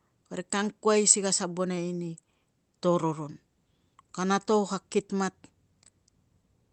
Parik ka angkuai si sabonai ni to roron kana to ka kitmat,